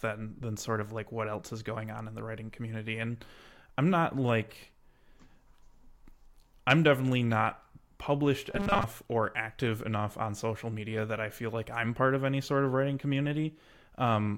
than than sort of like what else is going on in the writing community and I'm not like I'm definitely not published enough or active enough on social media that I feel like I'm part of any sort of writing community. Um,